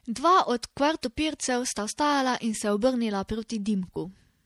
Dva od kvartopircev sta vstala in se obrnila proti Dimku.